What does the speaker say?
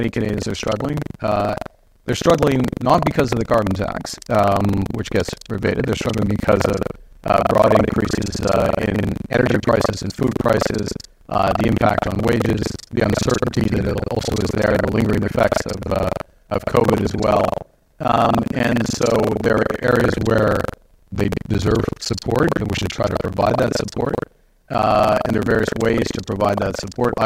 Canadians are struggling. Uh, they're struggling not because of the carbon tax, um, which gets rebated. They're struggling because of uh, broad increases uh, in energy prices and food prices, uh, the impact on wages, the uncertainty that also is there, the lingering effects of uh, of COVID as well. Um, and so there are areas where they deserve support, and we should try to provide that support uh, and there are various ways to provide that support. I